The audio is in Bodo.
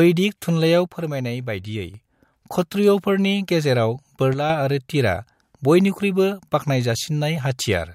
वैदिक थुनलायाव फोरमायनाय बायदियै, क्षत्रिय'फोरनि गेजेराव बोरला आरो तीरा बयनिख्रुयबो बाख्नायजासिन्नाय हाथियार।